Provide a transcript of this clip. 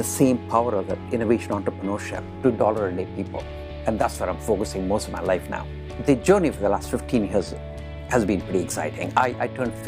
same power of that innovation entrepreneurship to dollar a day people. And that's where I'm focusing most of my life now. The journey for the last 15 years has been pretty exciting. I, I turned